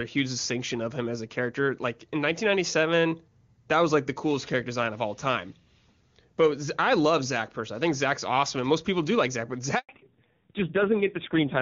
a huge distinction of him as a character. Like in 1997, that was like the coolest character design of all time. But I love Zack Person. I think Zack's awesome, and most people do like Zack. But Zack just doesn't get the screen time